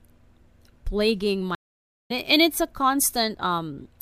plaguing my and it, and it's a constant um